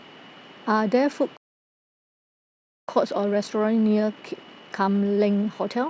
are there food courts or restaurants near Kee Kam Leng Hotel